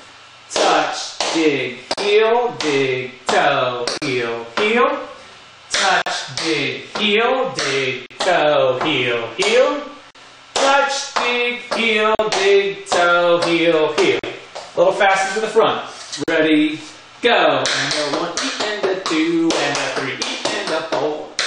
touch, dig, heel, dig, toe, heel, heel. Touch, dig, heel, dig, toe, heel, heel. Touch, dig, heel, dig, toe, heel, heel. A little faster to the front. Ready, go. And a one, and a two, and a three, and a four.